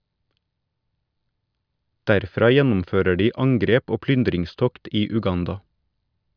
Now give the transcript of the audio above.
Derfra gjennomfører de angrep og plyndringstokt i Uganda.